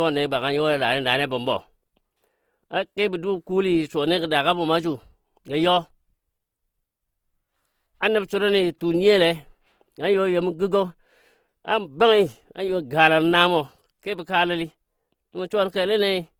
suwanəi gə bekan you le a dani daagɔ a bumbɔ an kebɔ dum kuli jasuwanne gɔ daa gɔ bumasu gən you an nəb suruni jə tun nyo le nan youi you mə gəgɔ an bənyi an you galano namo keba kanəli mə suwan kelni le nyi,